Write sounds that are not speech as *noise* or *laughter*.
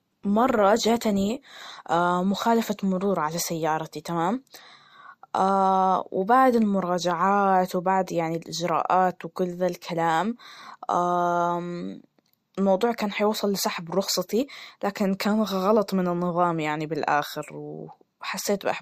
مرة جاتني مخالفة مرور على سيارتي, تمام؟ *hesitation* وبعد مراجعات, وبعد يعني الإجراءات وكل ذالكلام, *hesitation* الموضوع كان حيوصل لسحب رخصتتي, لكن كان غ غلط من النظام, يعني بالآخر, وحسيت